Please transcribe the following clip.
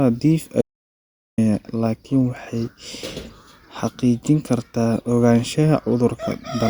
dhif sameeyaa, laakiin waxay xaqiijin kartaa ogaanshaha cudurka